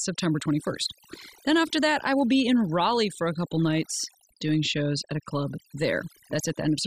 September 21st. Then after that, I will be in Raleigh for a couple nights doing shows at a club there. That's at the end of